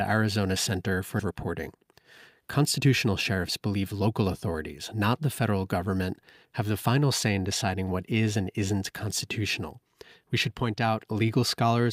Arizona Center for Reporting. Constitutional sheriffs believe local authorities, not the federal government, have the final say in deciding what is and isn't constitutional. We should point out legal scholars